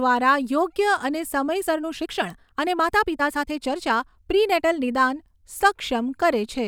દ્વારા યોગ્ય અને સમયસરનું શિક્ષણ અને માતાપિતા સાથે ચર્ચા પ્રિનેટલ નિદાન સક્ષમ કરે છે.